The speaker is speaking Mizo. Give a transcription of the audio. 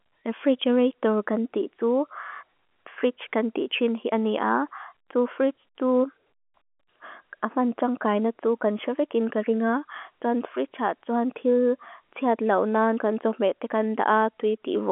Refrigerator gan di du, fridge gan di trin hi an ni a. Du fridge du, afan jang gaina du, gan shavekin garing a. Duan fridge a duan til tiad lau nan, gan joh me tekan da a dui di vo